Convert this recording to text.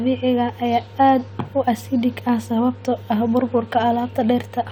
dabiiciga ah ayaa aad u acidic ah sababtoo ah burburka alaabta dhirta.